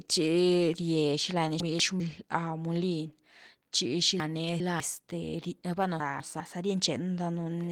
tchi rie zga ni xobmily molin chi xila ni este bueno za ni rienchenu ni danunú